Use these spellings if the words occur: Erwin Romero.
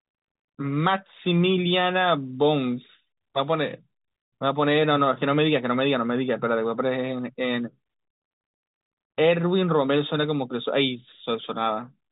Maximiliana Bonf. Voy a poner, voy a poner, no, no, que no me digas, que no me digas, no me digas, espérate, voy a poner en, en Erwin Romero, suena como que eso, ahí so- sonaba.